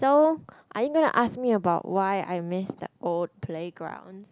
so are you gonna ask me about why I miss the old playgrounds